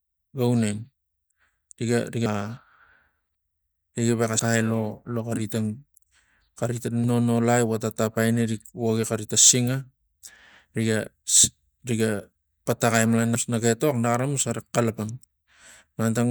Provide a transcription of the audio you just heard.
uneng rig riga riga riga vexa saxai lo xaritang nonolai vo tatapai rig voki xari tang singa riga riga pataxal malan axamus nax etok naxara axamus xara